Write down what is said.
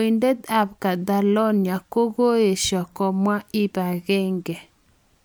ap Catalonia kokoesha komwa ipangenge